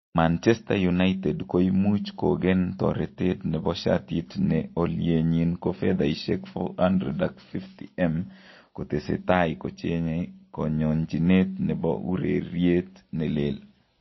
Manchester United koimuch kogen toretet nebo shatit ne olyenyin ko fedhaisiek �450m kotesetai kocheng'e koyonchinet nebo ureriet ne lel.